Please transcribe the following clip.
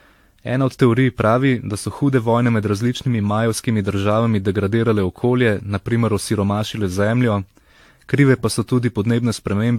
Ena od teorij pravi, da so hude vojne med različnimi majevskimi državami degradirale okolje, na primer osiromašile zemljo, krive pa so tudi podnebne spremembe,